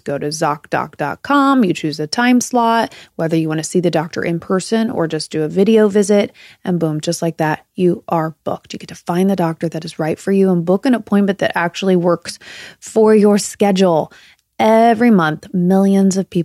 go to ZocDoc.com, you choose a time slot, whether you want to see the doctor in person or just do a video visit, and boom, just like that, you are booked. You get to find the doctor that is right for you and book an appointment that actually works for your schedule. Every month, millions of people